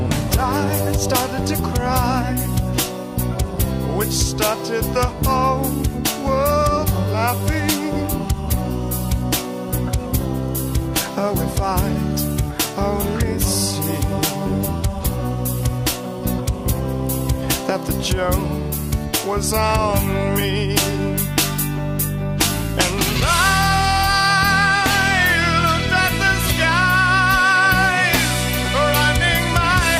I started to cry, which started the whole world laughing. Oh, if I'd only seen that the joke was on me.